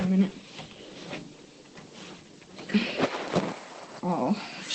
a minute. I'll